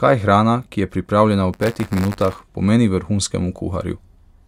Kaj hrana, ki je pripravljena v petih minutah, pomeni vrhunskemu kuharju?